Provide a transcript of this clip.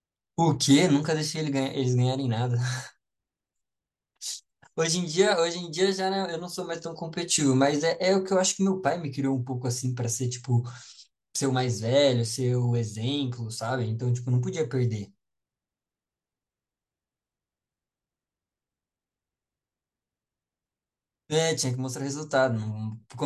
O quê? Nunca deixei ele ganha- eles ganharem nada. Hoje em dia, hoje em dia já não- eu não sou mais tão competitivo, mas é, é o que eu acho que meu pai me criou um pouco assim pra ser, tipo, ser o mais velho, ser o exemplo, sabe? Então, tipo, não podia perder. É, tinha que mostrar resultado. não-